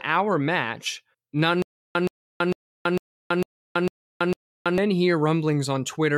our match, none then hear rumblings on Twitter